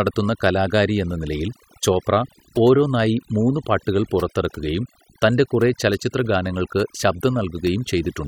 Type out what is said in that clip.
നടത്തുന്ന കലാകാരിയെന്ന നിലയിൽ ചോപ്ര ഓരോന്നായി മൂന്നുപാട്ടുകൾ പുറത്തിറക്കുകയും തൻ്റെ കുറെ ചലച്ചിത്രഗാനങ്ങൾക്ക് ശബ്ദം നൽകുകയും ചെയ്തിട്ടുണ്ട്.